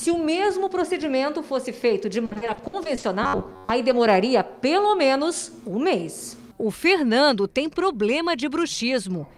Se o mesmo procedimento fosse feito de maneira convencional, convencional, aí demoraria pelo menos um mês. O Fernando tem problema de bruxismo